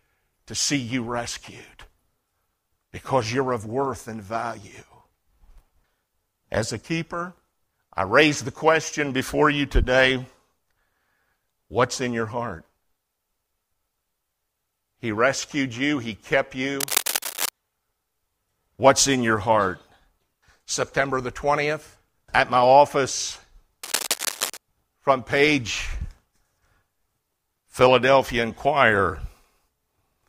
to see you rescued because you're of worth and value. As a keeper, I raise the question before you today What's in your heart? He rescued you, He kept you. What's in your heart? September the 20th, at my office, front page, Philadelphia Inquirer.